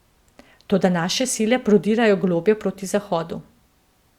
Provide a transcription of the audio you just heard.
Toda naše sile prodirajo globlje proti zahodu.